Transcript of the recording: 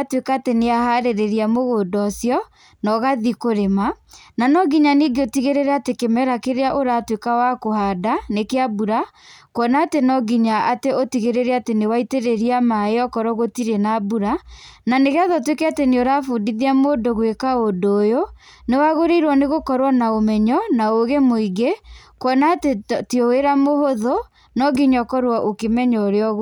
agatuĩka atĩ nĩ aharĩrĩria mũgũnda ũcio wathiĩ kũrĩma na nonginya rĩngĩ ũtigĩtĩre atĩ kĩmera kĩrĩa ũratuĩka wa kũhanda nĩ kĩa mbura kwona atĩ no nginya atĩ ũtigĩrĩre nĩ waitĩrĩria maĩ okorwo gũtirĩ na mbura, na nĩgetha ũtuĩke atĩ nĩ ũrabundithia mũndũ gwĩka ũndũ ũyũ nĩ wagĩrĩirwo gũkorwo na ũmenyo, na ũgĩ mũingĩ kwona atĩ ti wĩra mũhũthũ nonginya ũkorwo ũkĩmenya ũrĩa